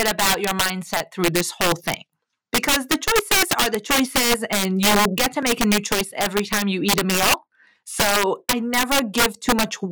about your mindset through this whole thing because the choices are the choices and you get to make a new choice every time you eat a meal. So I never give too much